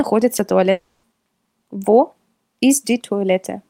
находится туалет? Wo ist die Toilette?